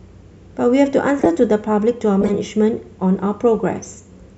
but we've to answer to the public to our management on our progress